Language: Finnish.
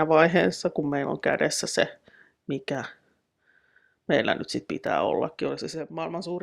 vaiheessa, kun meillä on kädessä se, mikä meillä nyt sitten pitää ollakin. Olisi se maailman suurin